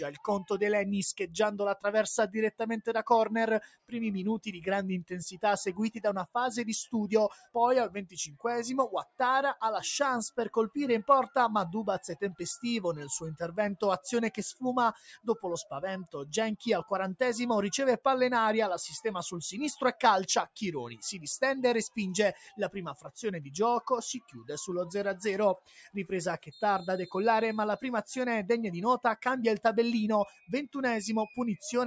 il conto dei Lenni scheggiando la traversa direttamente da corner. Primi minuti di grande intensità seguiti da una fase di studio, poi al 25esimo Wattara ha la chance per colpire in porta ma Dubaz è tempestivo nel suo intervento, azione che sfuma dopo lo spavento. Genki al 40esimo riceve palle in aria, la sistema sul sinistro e calcia, Chironi si distende e respinge. La prima frazione di gioco si chiude sullo 0-0. Ripresa che tarda a decollare ma la prima azione degna di nota cambia il tabellino. 21esimo punizione